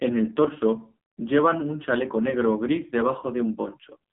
En el torso, llevan un chaleco negro o gris debajo de un poncho.